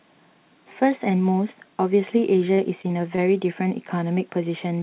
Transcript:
first and most obviously Asia is in a very different economic position